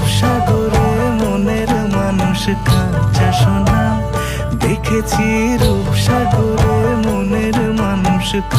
রূপসাগরে মনের মানুষ কাঁচা সোনা দেখেছি রূপসাগরে মনের মানুষ